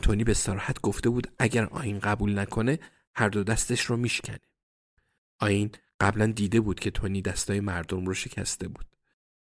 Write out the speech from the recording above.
تونی به سراحت گفته بود اگر آین قبول نکنه هر دو دستش رو میشکنه. آین قبلا دیده بود که تونی دستای مردم رو شکسته بود